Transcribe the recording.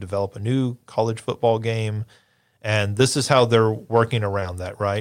develop a new college football game. And this is how they're working around that, right?